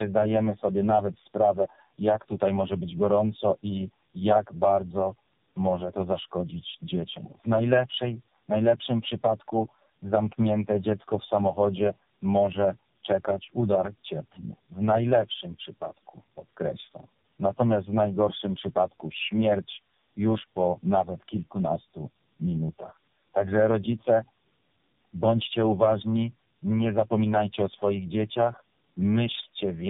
zdajemy sobie nawet sprawy, jak tutaj może być gorąco i jak bardzo może to zaszkodzić dzieciom. W najlepszej, najlepszym przypadku zamknięte dziecko w samochodzie może czekać udar cieplny. W najlepszym przypadku, podkreślam. Natomiast w najgorszym przypadku śmierć już po nawet kilkunastu minutach. Także rodzice, bądźcie uważni, nie zapominajcie o swoich dzieciach, myślcie